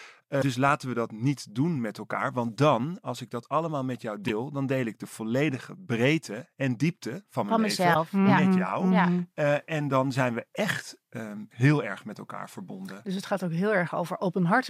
Eh, dus laten we dat niet doen met elkaar. Want dan, als ik dat allemaal met jou deel, dan deel ik de volledige breedte en diepte van, mijn mezelf. Leven, Met jou. Mm. Eh, en dan zijn we echt Ehm, heel erg met elkaar verbonden. Dus het gaat ook heel erg over openhartigheid.